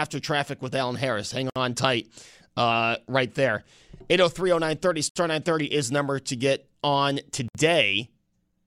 after traffic with Alan Harris. Hang on tight uh, right there. 803 0930, star 930 is number to get on today.